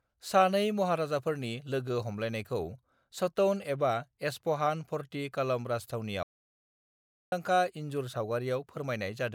सानै महाराजाफोरनि लोगो हमलायनायखौ सोटौन एबा एस्फहान फर्टी कॉलम राजथावनियाव मुंदांखा इनजुर-सावगारियाव फोरमायनाय